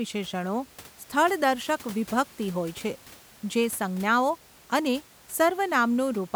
ક્રિયાવિશેષણો 'સ્થળદર્શક વિભક્તિ' હોય છે, જે સંજ્ઞાઓ અને સર્વનામનું